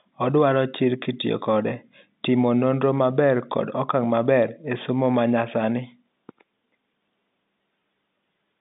Oduaro chir kitiyo kode, timo nonro maber kod okang' maber esomo manya sani